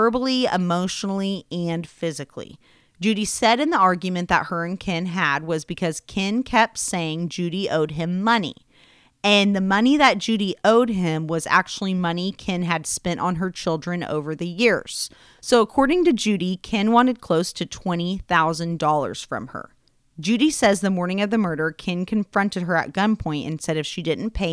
verbally, emotionally, and physically. Judy said in the argument that her and Ken had was because Ken kept saying Judy owed him money. And the money that Judy owed him was actually money Ken had spent on her children over the years. So, according to Judy, Ken wanted close to $20,000 from her. Judy says the morning of the murder, Ken confronted her at gunpoint and said if she didn't pay